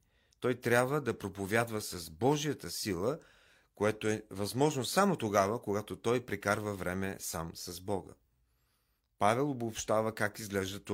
той трябва да проповядва с Божията сила, което е възможно само тогава, когато той прекарва време сам с Бога. Павел обобщава как изглежда